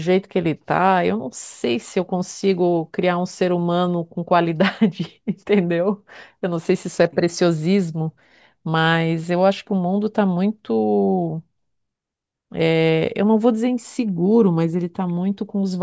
jeito que ele está, eu não sei se eu consigo criar um ser humano com qualidade, entendeu? Eu não sei se isso é preciosismo, mas eu acho que o mundo está muito. é, eu não vou dizer inseguro, mas ele está muito com os